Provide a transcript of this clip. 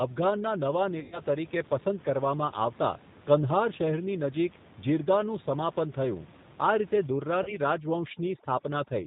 અફઘાનના નવા તરીકે પસંદ કરવામાં આવતા કંદહાર શહેરની નજીક જીર્ગાનું સમાપન થયું, આ રીતે દુર્રાની રાજવંશની સ્થાપના થઈ.